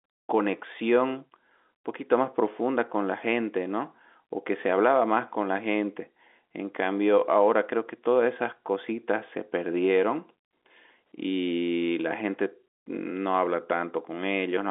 conexión un poquito más profunda con la gente, ¿no? O que se hablaba más con la gente. En cambio, ahora creo que todas esas cositas se perdieron y la gente no habla tanto con ellos, no